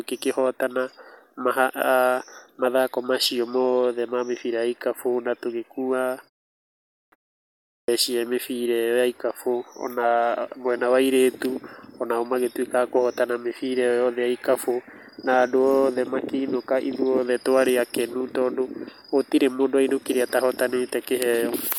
tũkĩkĩhotana mathako macio moothe ma mĩbira ya ikabũ, na tũgĩkua cĩa mĩbira ĩyo ya ikabũ, ona mwena wa airĩtu, onao magĩtwĩka a kũhotana mĩbira ĩyo yothe ya ikabũ, na andũ oothe makĩinũka, ithuothe twarĩ akenu, tondũ gũtire mũndũ wainũkire atahotanĩte kĩheyo.